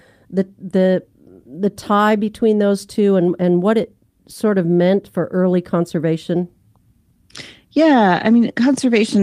the the the tie between those two and, and what it sort of meant for early conservation? Yeah, I mean, conservation,